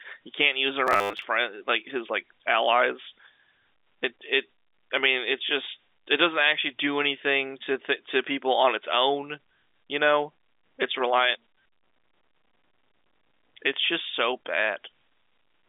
You can't use it around his friend, like his like allies. It it, I mean, it's just it doesn't actually do anything to th to people on its own. You know, it's reliant. It's just so bad.